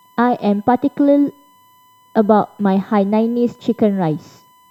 I am particular about my hainanese chicken rice